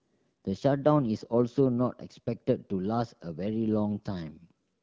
the shutdown is also not expected to last a very long time